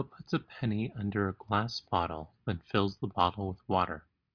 puts a penny under a glass bottle then fills the bottle with water.